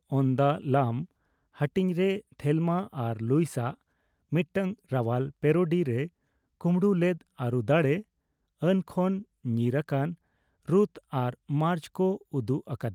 ᱚᱱ ᱫᱟ ᱞᱟᱢ ᱦᱟᱹᱴᱤᱧᱨᱮ ᱛᱷᱮᱞᱢᱟ ᱟᱨ ᱞᱩᱭᱤᱥᱟᱜ ᱢᱤᱫᱴᱟᱝ ᱨᱟᱣᱟᱞ ᱯᱮᱨᱳᱰᱤ ᱨᱮ ᱠᱩᱸᱵᱲᱩ ᱞᱮᱫ ᱟᱹᱨᱩᱫᱟᱲᱮ ᱟᱹᱱ ᱠᱷᱚᱱ ᱧᱤᱨ ᱟᱠᱟᱱ ᱨᱩᱛᱷ ᱟᱨ ᱢᱟᱨᱡ ᱠᱚ ᱩᱫᱩᱜ ᱟᱠᱟᱫᱮᱭᱟ